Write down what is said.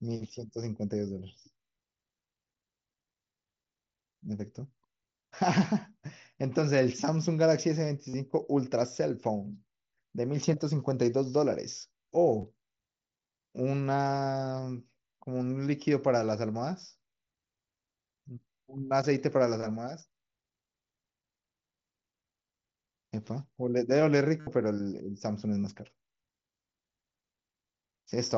mil ciento cincuenta y dos dólares, en efecto. Entonces, el Samsung Galaxy s veinticinco Ultra Cell Phone de 1.152 dólares o una, como un líquido para las almohadas, un aceite para las almohadas. Epa, ole- debe oler rico, pero el, el Samsung es más caro. Sí, estaban